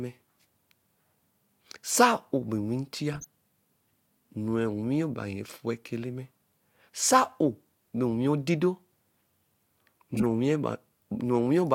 Se a-o bɛ onwi Nchia, no-e onwi yo bɛ anyɛ efue eka Eleme. Se a-o bɛ onwi odido, no-e onwi yo bɛ